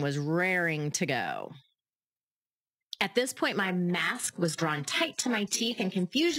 was raring to go. At this point, my mask was drawn tight to my teeth and confusion